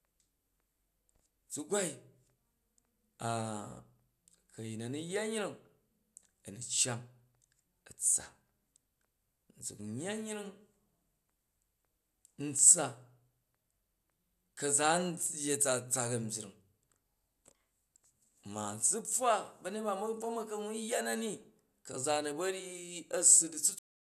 zu gwai ku a̱yin a̱ nu yya yreng a̱ nu cyang, a̱ tsa, nzuk nyya yreng n tssa ka̱za a̱n dyyi a̱tsatsak a̱nbyring, ma ba̱nyet ba a ma̱n kan wui yya na ni ka̱za a̱ nu̱ ba ryyi a̱ssu du̱tsutswa.